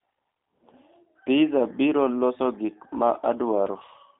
Pizza biro loso gik ma adwaro